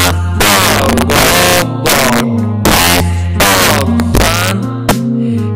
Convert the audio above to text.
for robot, S for sun,